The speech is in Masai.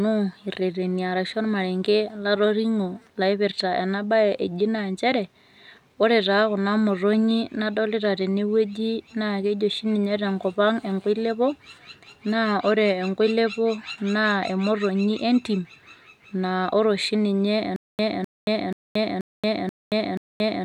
irreteni arashu olmarenge latoning'o laipirta enabaye eji naanchere ore taa kuna motonyi nadolita tenewueji naa keji oshi ninye tenkopang' enkoilepo naa ore enkoilepo naa emotonyi entim naa ore oshi ninye